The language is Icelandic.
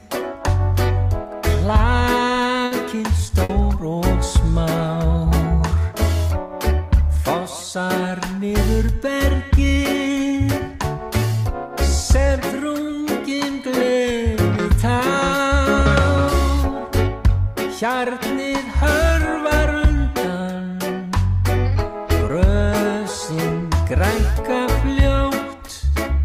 Lakin stór og smár Fossar niður bergir Sem drungin gleði tár Hjarta